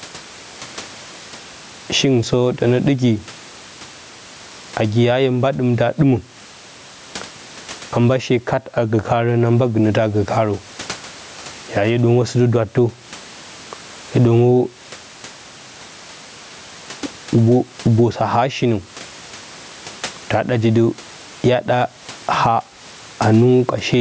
shingɨn sə tənə ɗɨki, nagi ya hye mba ɗɨm tə a ɗɨməamba shee kat agə karən a mba gɨnətə agə karə a hye ɗwongə sɨti-dwattə, hye ɗwo ɗwongə hubosa a shinə ta ɗati ɗə hya ɗa a ha-nɨngu ka shee,